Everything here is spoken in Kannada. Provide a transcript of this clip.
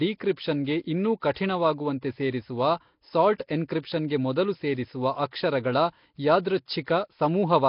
ಡೀಕ್ರಿಪ್ಶನ್ಗೆ ಇನ್ನೂ ಕಠಿಣವಾಗುವಂತೆ ಸೇರಿಸುವ ಸಾಲ್ಟ್ ಎನ್ಕ್ರಿಪ್ಶನ್ಗೆ ಮೊದಲು ಸೇರಿಸುವ ಅಕ್ಷರಗಳ ಯಾದೃಚ್ಛಿಕ ಸಮೂಹವಾಗಿದೆ.